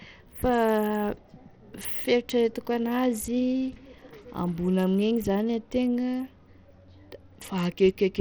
fa fieritreretako an'azy, ambony amignegny zany antegna da fa akekikeky